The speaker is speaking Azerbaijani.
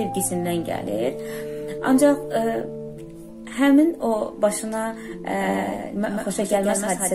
sevgisindən gəlir. Ancaq e, həmin o başına e, ə, xoşa gəlməz hadisələr